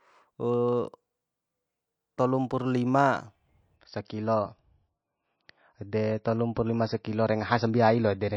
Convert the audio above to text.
tolum pur lima sakilo ede tolu mpuru lima sakilo re ngaha sambia ai lo ede